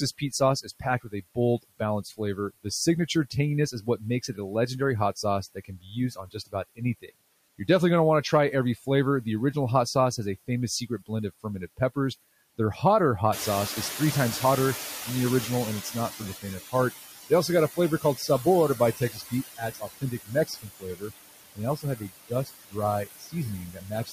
Pete sauce is packed with a bold, balanced flavor. The signature tanginess is what makes it a legendary hot sauce that can be used on just about anything. You're definitely going to want to try every flavor. The original hot sauce has a famous secret blend of fermented peppers. Their hotter hot sauce is three times hotter than the original, and it's not for the faint of heart. They also got a flavor called Sabor by Texas Pete, adds authentic Mexican flavor, and they also have a dust dry seasoning that matches